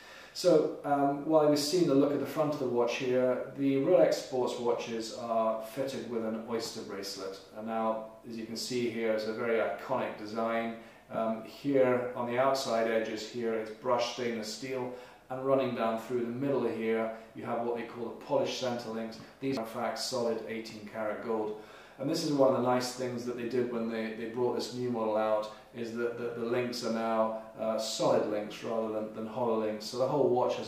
So um, while we've seen a look at the front of the watch here, the Rolex sports watches are fitted with an oyster bracelet. And now, as you can see here, it's a very iconic design. Um, here on the outside edges here it's brushed stainless steel and running down through the middle here you have what they call the polished center links. These in fact solid 18 karat gold. And this is one of the nice things that they did when they, they brought this new model out is that the, the links are now uh, solid links rather than, than hollow links. So the whole watch has